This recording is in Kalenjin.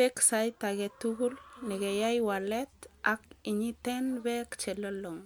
beek sait agetugul nekeyai waalet, ak inyiten beek che lolong.